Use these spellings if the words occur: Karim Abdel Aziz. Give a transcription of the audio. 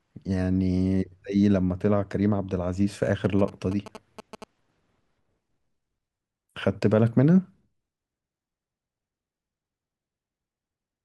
يعني زي لما طلع كريم عبد العزيز في آخر لقطة دي خدت بالك منها؟